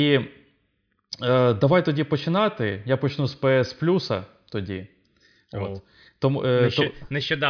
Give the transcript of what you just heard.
е, давай тоді починати. Я почну з PS Plus тоді. От. Тому, е, Нещ... то... Нещодавно